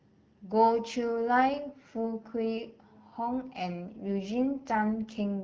Goh Chiew Lye Foo Kwee Horng and Eugene Tan Kheng